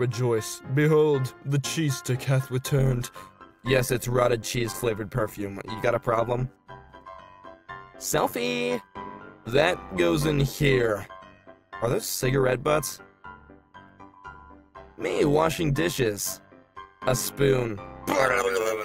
rejoice. Behold, the cheese stick hath returned. Yes, it's rotted cheese flavored perfume. You got a problem? Selfie! That goes in here. Are those cigarette butts? Me washing dishes. A spoon. Bought